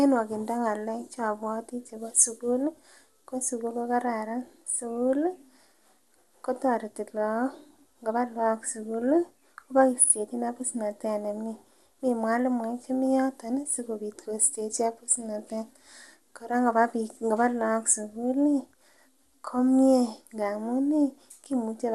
nwokindo ng'alek chobwoti chebo sukul ih ko sugul ko kararan, sukul ih kotoreti look, ngoba look sukul ih kobokistechin abusnatet nemii mii mwalimuek chemii yoton ih sikobit kostechi abusnatet kora koba biik ngoba look sukul ih komie amun ih kimuche